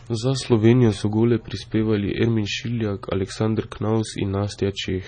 Za Slovenijo so gole prispevali Ermin Šiljak, Aleksander Knavs in Nastja Čeh.